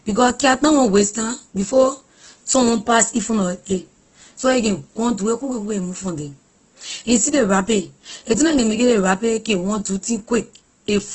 because cat na want waste time before someone pass in front nor a so a can want do it quick quick quick quick and move from the and you see ley rabbit ley thing la can make it ley rabbit can want do thing quick a